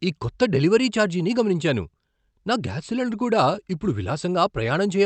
ఈ కొత్త డెలివరీ ఛార్జీని గమనించాను. నా గ్యాస్ సిలిండర్ కూడా ఇప్పుడు విలాసంగా ప్రయాణం